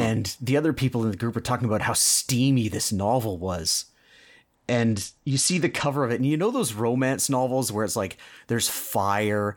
and the other people in the group are talking about how steamy this novel was. And you see the cover of it, and you know those romance novels where it's like there's fire,